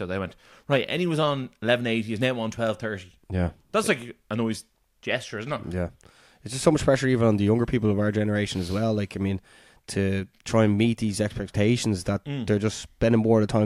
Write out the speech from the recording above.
they went right. And he was on eleven eighty, he's now on twelve thirty. Yeah, that's like a noise gesture, isn't it? Yeah, it's just so much pressure even on the younger people of our generation as well. Like I mean, to try and meet these expectations that mm. they're just spending more of the time